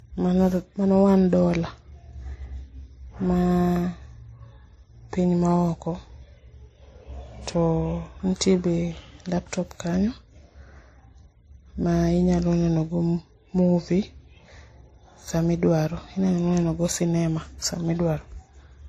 mano one dollar ma piny ma oko. To nitie laptop kanyo ma inya neno go movie sami iduaro .Inyalo neno go sinema sama idwaro.